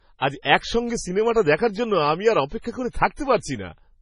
আজ একসঙ্গে সিনেমাটা দেখার জন্য আমি আর অপেক্ষা করে থাকতে পারছি না!